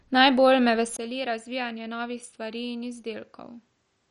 Najbolj me veseli razvijanje novih stvari in izdelkov.